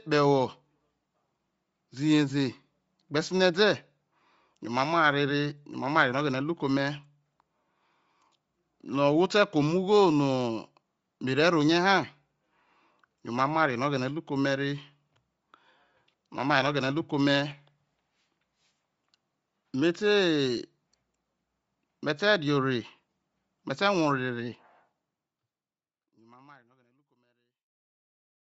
ewo zihe gbe sine de yo omamo oware re yo omamo oware no oghene oru ke ome no ohwo te ke ame ugho no me rero rie ha yo omamo oware no oghe ne ru ke ome re yo omamo oware no oghene roke ome me te metere ore, me te rue ore re yo omamo oware nu oghene oru roke ome reime